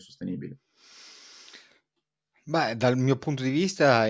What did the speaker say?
insostenibile. Beh, dal mio punto di vista,